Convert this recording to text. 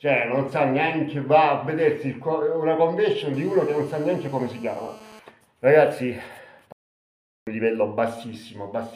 cioè non sa neanche, va a vedersi una convention di uno che non sa neanche come si chiama. Ragazzi, livello bassissimo,